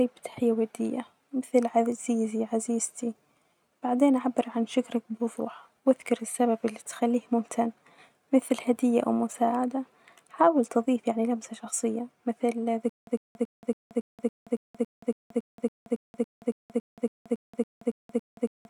بتحية ودية، مث عزيزي، عزيزتي ،بعدين عبر عن شكرك بوظوح، وأذكر السبب اللي تخلية ممتن، مثل هدية أو مساعدة حاول تظيف يعني لمسة شخصية، مثل ذكر